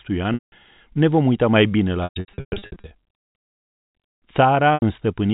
an ne vom uita mai bine la aceste versete. Țara în stăpânirea